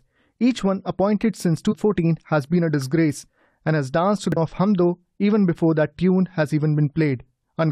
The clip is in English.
Each one appointed since 2014 has been a disgrace and has danced to the of Hum Do even before that tune has even been played.